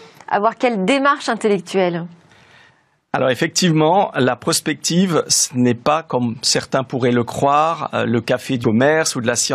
avoir quelle démarche intellectuelle alors effectivement, la prospective, ce n'est pas comme certains pourraient le croire, euh, le café commerce ou de la